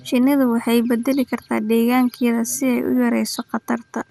Shinnidu waxay bedeli kartaa deegaankeeda si ay u yarayso khatarta.